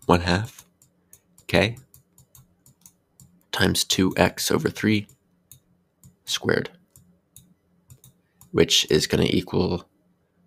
1 half k times 2x over 3 squared, which is going to equal